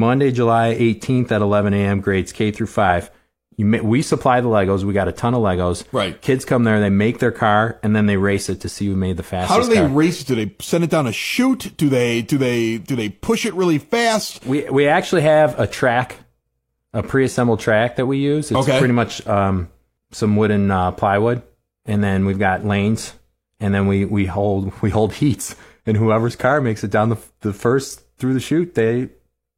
Monday, July 18th at 11 a.m. Grades K through five. May, we supply the Legos. We got a ton of Legos. Right. Kids come there, they make their car, and then they race it to see who made the fastest. How do they car. race Do they send it down a chute? Do they do they do they push it really fast? We we actually have a track, a pre-assembled track that we use. It's okay. pretty much um, some wooden uh, plywood, and then we've got lanes, and then we we hold we hold heats, and whoever's car makes it down the the first through the chute, they